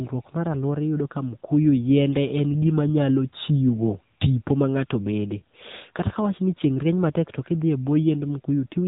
dongruok mar alwora iyudo ka mukuyu, yiende en gima nyalo chiwo tipo mang'ato bede. Kata ka wawach ni chieng' rieny matek to kidhi e bwo yiend mukuyu tiwinjo